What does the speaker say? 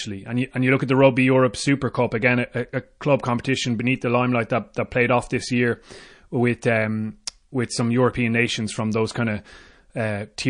and you and you look at the Rugby Europe Super Cup again, a, a club competition beneath the limelight that, that played off this year with um, with some European nations from those kind of uh, tier